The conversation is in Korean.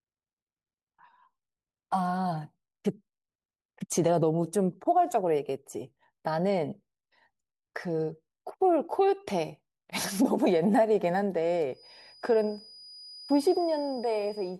아, 그, 그치. 내가 너무 좀 포괄적으로 얘기했지. 나는 그, 콜, 콜테. 너무 옛날이긴 한데, 그런 90년대에서